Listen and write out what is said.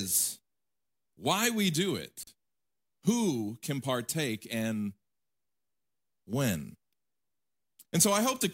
is, why we do it, who can partake, and when. And so I hope to